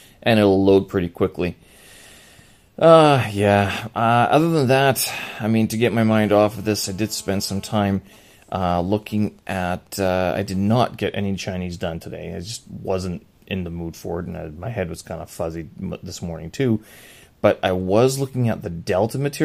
and it'll load pretty quickly. Uh, yeah. Uh, other than that, I mean, to get my mind off of this, I did spend some time uh, looking at. Uh, I did not get any Chinese done today. I just wasn't in the mood for it, and I, my head was kind of fuzzy this morning too. But I was looking at the Delta